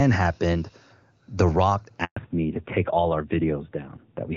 happened, The Rock asked me to take all our videos down that we